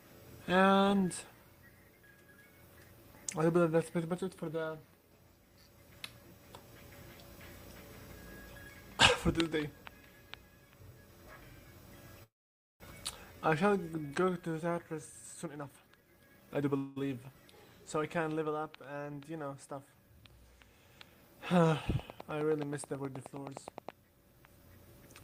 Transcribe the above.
And... I hope that's pretty much it for the for this day. I shall go to the address soon enough. I do believe. So I can level up and, you know, stuff. I really miss the wood floors.